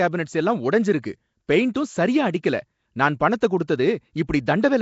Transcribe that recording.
cabinets எல்லாம் உடைஞ்சிருக்கு, பெயிண்ட்டும் சரியா அடிக்கல, நான் பணத்த குடுத்தது இப்புடி தண்ட வேல